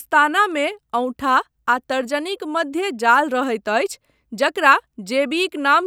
दस्तानामे औँठा आ तर्जनीक मध्य जाल रहैत अछि, जकरा 'जेबी' क